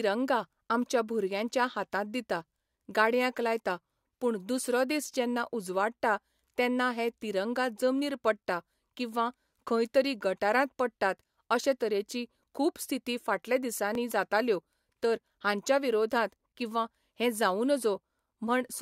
तिरंगा आमच्या भुरग्यांच्या हातांत दिता, गाडयांक लायता पूण दुसरो दीस जेन्ना उजवाडटा तेन्ना हे तिरंगा जमनीर पडटा किंवां खंय तरी गटारांत पडटात अशें तरेची खूब स्थिती फाटले दिसांनी जाताल्यो तर हांच्या विरोधात किंवा हें जावूं नजो म्हण